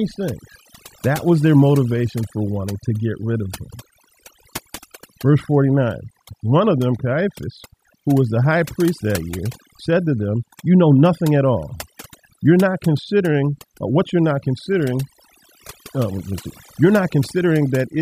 these things. That was their motivation for wanting to get rid of him. Verse 49 One of them, Caiaphas, who was the high priest that year, said to them, You know nothing at all. You're not considering uh, what you're not considering, um, let me see, you're not considering that it